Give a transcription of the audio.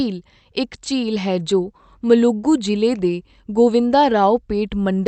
ਝੀਲ ਇੱਕ ਝੀਲ ਹੈ ਜੋ ਮੁਲੁਗੂ ਜ਼ਿਲ੍ਹੇ ਦੇ ਗੋਵਿੰਦਾਰਾਓਪੇਟ ਮੰਡਲ